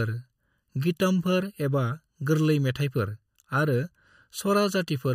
गीतमफोर एबा गोरलै मेथायफोर, आरो स्वराजातिफोर